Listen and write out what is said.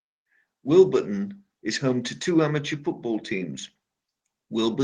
Wilburton is home to two amateur football teams, Wilburton